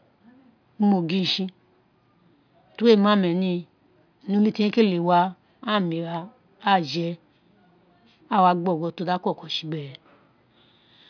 bi mo gin si ira ti uwo mu eme ni, inoli ti mo kele wa, aghan ee wa je aa mu ewo mu too, di aghan koko si gbere